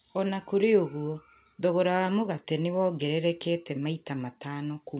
O na kũrĩ ũguo, thogora wa mũgate nĩ wongererekete maita matano kuuma